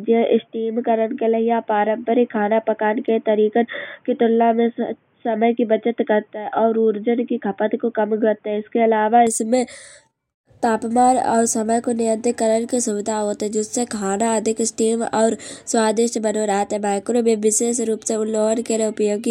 सब्जियन स्टीम करा के लिए। या परंपरागत खाना पकान के तरीकों की तुलना में समय की बचत करत है। और ऊर्जन की खपत को कम करत है। इसके अलावा इसमें तापमान और समय को नियंत्रित करण की सुविधा होत है। जिससे खाना अधिक स्टीम और स्वादिष्ट बनो रहत है। माइक्रोवेव विशेष रूप से उन लोगन के लिए उपयोगी